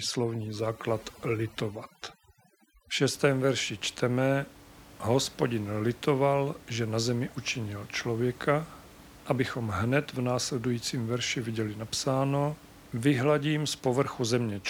slovní základ litovat. V šestém verši čteme, hospodin litoval, že na zemi učinil člověka, abychom hned v následujícím verši viděli napsáno, vyhladím z povrchu země